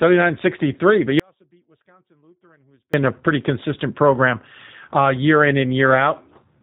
79 63. But you been a pretty consistent program uh, year in and year out.